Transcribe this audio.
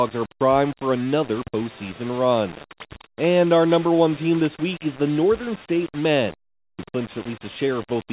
are primed for another postseason run. And our number one team this week is the Northern State Men, who clinched at least a share of both the